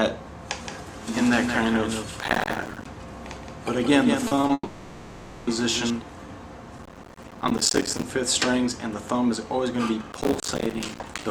that, in that kind of pattern. But again, the thumb positioned on the sixth and fifth strings, and the thumb is always going to be pulsating the